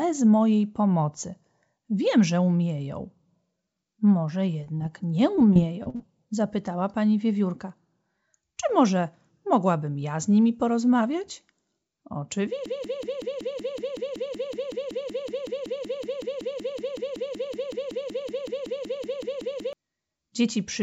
bez mojej pomocy. Wiem, że umieją. Może jednak nie umieją, zapytała pani wiewiórka. Czy może mogłabym ja z nimi porozmawiać? Oczywiście, Dzieci